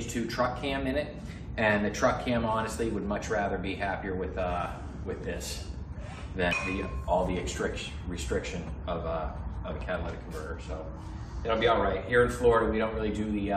Two truck cam in it, and the truck cam honestly would much rather be happier with uh, with this than the all the restriction of uh, of a catalytic converter. So it'll be all right. Here in Florida, we don't really do the